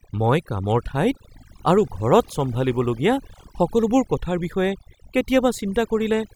মই কামৰ ঠাইত আৰু ঘৰত চম্ভালিবলগীয়া সকলোবোৰ কথাৰ বিষয়ে কেতিয়াবা চিন্তা কৰিলে